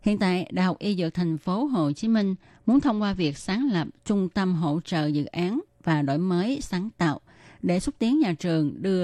Hiện tại, Đại học Y Dược Thành phố Hồ Chí Minh muốn thông qua việc sáng lập Trung tâm hỗ trợ dự án và đổi mới sáng tạo để xúc tiến nhà trường đưa